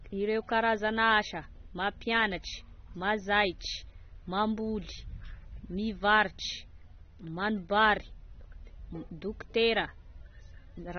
Ireo karazana asa: mampianatry, manzaitry, mamboly, mivarotry, manobary, dokotera,